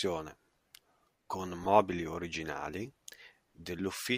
con mobili originali, dell'ufficio